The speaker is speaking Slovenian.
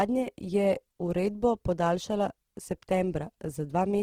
je uredbo podaljšala septembra, za dva